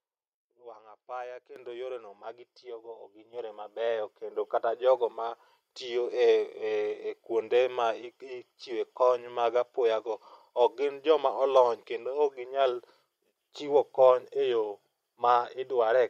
wang'apaya kendo yore no magitiyo go ok yore mabeyo kendo kata jogo matiyo e kuonde ma ma ichiwe kony mag apoya go ok gin joma olony kendo ok ginyal chiwo kony eyo ma idware